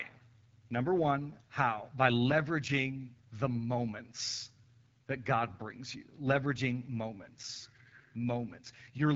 Number one, how? By leveraging the moments that God brings you, leveraging moments. Moments. Your